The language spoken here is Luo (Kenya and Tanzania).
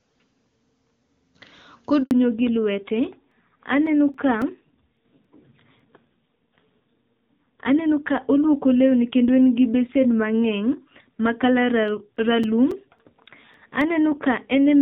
kodunyo gi lwete. Aneno ka oluoko lewni kendo en gi besen mang'eng' ma color ralum. Aneno ka en e